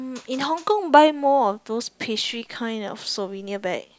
in Hong-Kong buy more of those pastry kind of souvenir bag